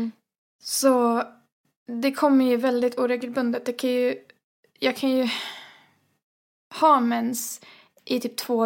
Så det kommer ju väldigt oregelbundet. Det kan ju, jag kan ju ha mens i typ två